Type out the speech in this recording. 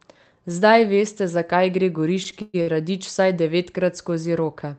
Zdaj veste, zakaj gre goriški radič vsaj devetkrat skozi roke.